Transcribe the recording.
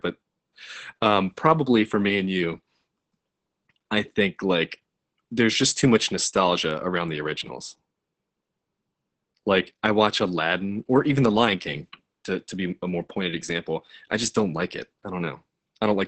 but um, probably for me and you, I think like there's just too much nostalgia around the originals. Like I watch Aladdin or even The Lion King, to to be a more pointed example. I just don't like it. I don't know. I don't like